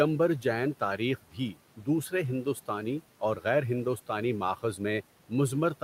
دگمبرا جین تاریخ بھی دوسرے ہندوستانی اور غیر ہندوستانی مآخذ میں مضمر